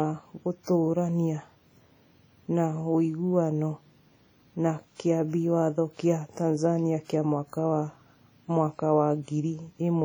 wa Gũtũũrania na Ũiguano, na Kĩambi Watho kĩa Tanzania kĩa mwaka wa mwaka wa ngiri ĩmwe